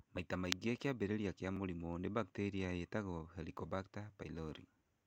Maita maingĩ kĩambĩrĩria kĩa mũrimũ nĩ bacteria yĩtagwo Helicobacter pylori.